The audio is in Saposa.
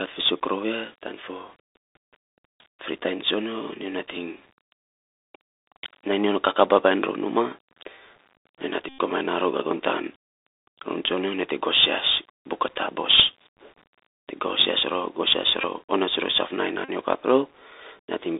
kat fiisok rou ya, tan for fri taim tsonyo. Nyo nating, na nyo kakaa babainy ror numaa, nyo nating komainy naa rou tan rum tsonyo, nyo te gosias buk a taabos, gosias rou, gosias rou, onots rou saf nainy naa, nyo kap rou nating